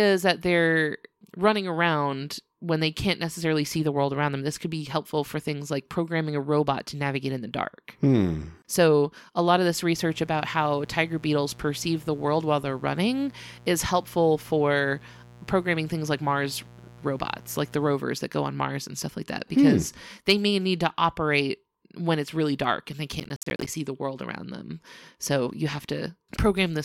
is that they're running around when they can't necessarily see the world around them. This could be helpful for things like programming a robot to navigate in the dark. Hmm. So, a lot of this research about how tiger beetles perceive the world while they're running is helpful for programming things like Mars robots, like the rovers that go on Mars and stuff like that, hmm. because hmm. they may need to operate when it's really dark and they can't necessarily see the world around them. So you have to program this